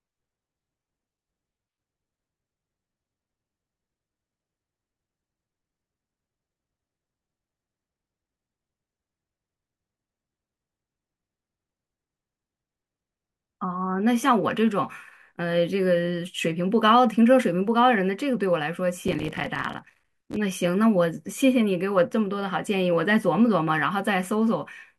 哦，那像我这种，呃，这个水平不高、停车水平不高的人呢，这个对我来说吸引力太大了。那行，那我谢谢你给我这么多的好建议，我再琢磨琢磨，然后再搜搜，